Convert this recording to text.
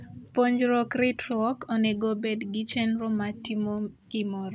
Puonjruok ritruok onego obed gi chenro mar timo gimoro.